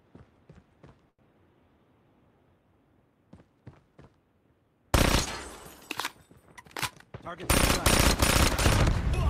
Target.